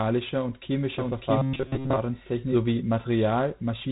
und chemischer Verfahrenstechnik sowie Material-, Maschinen-